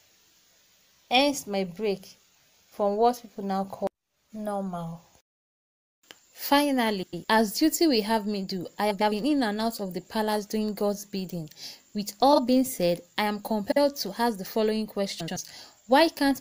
hence my break from what people now call normal. Finally, as duty will have me do, I have been in and out of the palace doing God's bidding. With all being said, I am compelled to ask the following questions. Why can't